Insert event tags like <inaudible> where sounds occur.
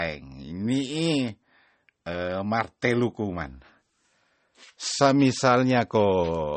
ni innii <hesitation> martelu kuman samisalnya ko